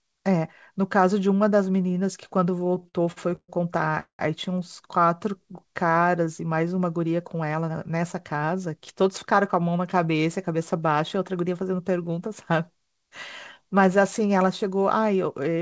é, no caso de uma das meninas que quando voltou foi contar, aí tinha uns quatro caras e mais uma guria com ela na- nessa casa, que todos ficaram com a mão na cabeça, a cabeça baixa, e outra guria fazendo perguntas, sabe? Mas assim, ela chegou, ai, eu- eh,